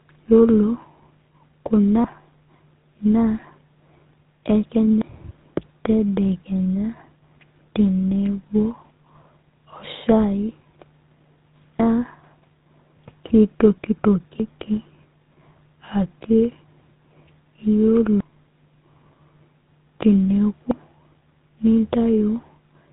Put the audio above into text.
Iyiolo kuna ekenyae tedekenya tenebo oo shai naa kitokitokie ake iyiolo teneku nintayu